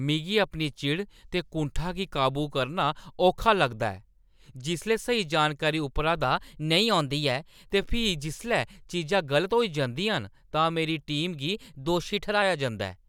मिगी अपनी चिड़ ते कुंठा गी काबू करना औखा लग्गा दा ऐ जिसलै स्हेई जानकारी उप्परा दा नेईं औंदी ऐ ते फ्ही जिसलै चीजां गलत होई जंदियां न तां मेरी टीमें गी दोशी ठर्‌हाया जंदा ऐ।